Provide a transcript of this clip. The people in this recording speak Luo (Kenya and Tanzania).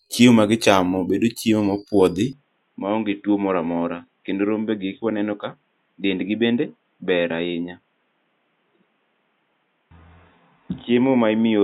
chiemo magichamo bedo chiemo mopuodhi maonge tuwo moro amora. Kendo rombegi eki waneno ka dendgi bende ber ahinya. Chiemo ma imiyo